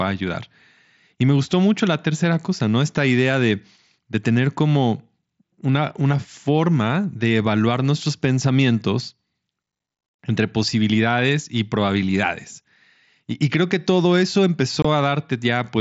a ayudar. Y me gustó mucho la tercera cosa, ¿no? Esta idea de, de tener como una, forma de evaluar nuestros pensamientos entre posibilidades y probabilidades. Y, creo que todo eso empezó a darte ya,